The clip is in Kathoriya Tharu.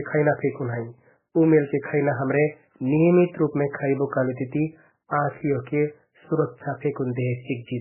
खैना फेकुन हैं । उ मेलके खैना हमरे नियमित रुपमे खैबो कहलेतिति आँखि ओहके सुरक्षा फेकुन देहे सिकजिता